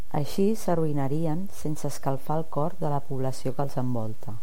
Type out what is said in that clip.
Així s'arruïnarien sense escalfar el cor de la població que els envolta.